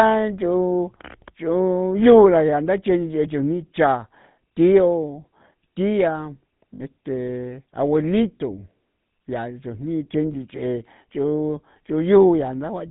nch'on nch'on yuu la ya ndache nch'e chujni cha tio tia este abuelito yaa chujni che nchi ch'e ch'u ch'u yu ya ntha gua